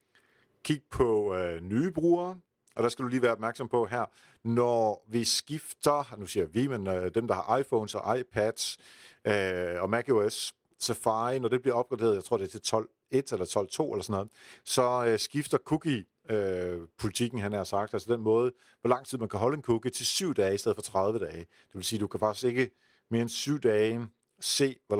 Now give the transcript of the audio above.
kigge på øh, nye brugere, og der skal du lige være opmærksom på her, når vi skifter, nu siger vi, men øh, dem, der har iPhones og iPads øh, og macOS, Safari, når det bliver opgraderet, jeg tror det er til 12.1 eller 12.2 eller sådan noget, så øh, skifter cookie øh, politikken, han har sagt, altså den måde, hvor lang tid man kan holde en cookie til 7 dage i stedet for 30 dage. Det vil sige, du kan faktisk ikke mere end 7 dage se, hvor